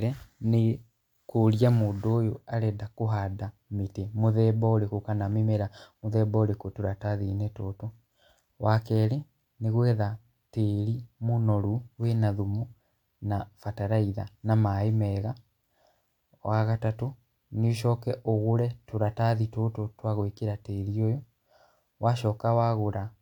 nĩkũria mũndũ ũyũ arenda kũhanda mĩtĩ mĩthemba ũrĩkũ ana mĩmera mũthemba ũrĩkũ tũratathi-inĩ tũtũ, wa kerĩ nĩgwetha tĩri mũnoru wĩna thumu, na bataraitha na maaĩ mega, wa gatatũ nĩ ũcoke ũgũre tũratathi tũtũ twa gwĩkĩra tĩri ũyũ, wacoka wagũra